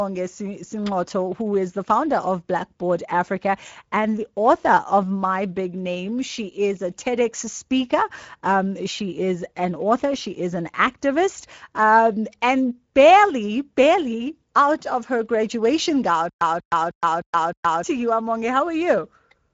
Sinxoto, who is the founder of Blackboard Africa and the author of My Big Name. She is a TEDx speaker, um, she is an author, she is an activist, um, and barely, barely out of her graduation gown. to you, Amonge. How are you?